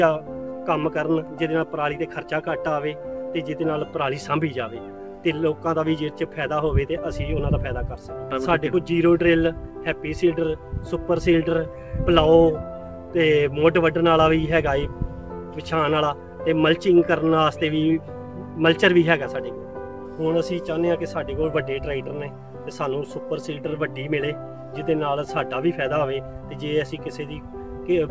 ਕੰਮ ਕਰਨ ਜਿਹਦੇ ਨਾਲ ਪਰਾਲੀ ਤੇ ਖਰਚਾ ਘੱਟ ਆਵੇ ਤੇ ਜਿਹਦੇ ਨਾਲ ਪਰਾਲੀ ਸੰਭੀ ਜਾਵੇ ਤੇ ਲੋਕਾਂ ਦਾ ਵੀ ਜੇ 'ਚ ਫਾਇਦਾ ਹੋਵੇ ਤੇ ਅਸੀਂ ਉਹਨਾਂ ਦਾ ਫਾਇਦਾ ਕਰ ਸਕੀਏ ਸਾਡੇ ਕੋਲ zero drill happy seeder super seeder plough ਤੇ ਮੋਟ ਵੱਢਣ ਵਾਲਾ ਵੀ ਹੈਗਾ ਏ ਵਿਛਾਣ ਵਾਲਾ ਤੇ ਮਲਚਿੰਗ ਕਰਨ ਵਾਸਤੇ ਵੀ ਮਲਚਰ ਵੀ ਹੈਗਾ ਸਾਡੇ ਕੋਲ ਹੁਣ ਅਸੀਂ ਚਾਹੁੰਦੇ ਆ ਕਿ ਸਾਡੇ ਕੋਲ ਵੱਡੇ ਟਰੈਕਟਰ ਨੇ ਤੇ ਸਾਨੂੰ ਸੁਪਰ ਸੀਡਰ ਵੱਡੀ ਮਿਲੇ ਜਿਹਦੇ ਨਾਲ ਸਾਡਾ ਵੀ ਫਾਇਦਾ ਹੋਵੇ ਤੇ ਜੇ ਅਸੀਂ ਕਿਸੇ ਦੀ ਕਿ